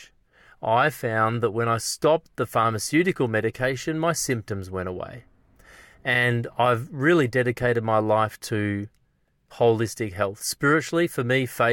I found that when I stopped the pharmaceutical medication, my symptoms went away. And I've really dedicated my life to holistic health. Spiritually, for me, faith